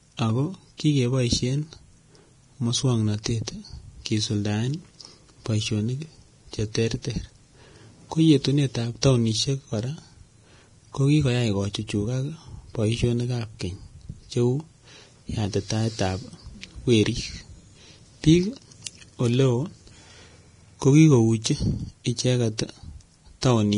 ago kigeboisien muswoknatet kisuldaen boisionik che terter. Ko yetunet ab taonishek kora, ko kigoyai kochuchugak boisionik ab keny cheu yatitaet ab werik. Biik ole o ko kigouchi icheget taonishek